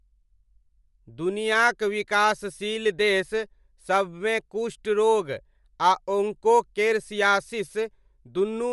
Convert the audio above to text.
दुनियाक विकासशील देश सबमे कुष्ठ रोग आ ओङ्को केरसियासिस दुनूमे